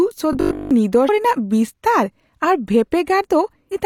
ᱥᱚᱫᱚᱨ ᱨᱮ ᱱᱤᱫᱚᱨᱥᱚᱱ ᱠᱚᱨᱮᱱᱟᱜ ᱵᱤᱥᱛᱟᱹᱨ ᱟᱨ ᱵᱷᱮᱯᱮᱜᱟᱨ ᱫᱚ